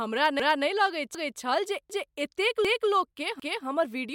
हमरा नहि लगैत छल जे एतेक लोककेँ हमर वीडियो